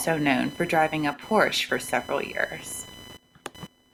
known for driving a Porsche for several years.